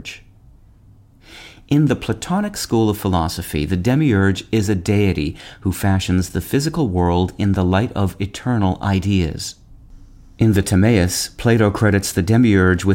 In the Platonic school of philosophy, the demiurge is a deity who fashions the physical world in the light of eternal ideas. In the Timaeus, Plato credits the demiurge with